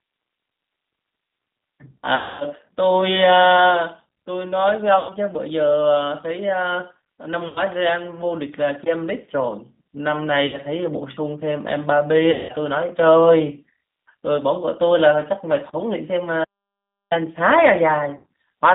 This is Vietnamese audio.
Ờ, tôi à, tôi nói với ông chứ bữa giờ à, thấy à, năm ngoái Real vô địch là Champions League rồi năm nay thấy bổ sung thêm Mbappé tôi nói trời ơi, đội bóng của tôi là chắc phải thống lĩnh thêm à, gian khá là dài hóa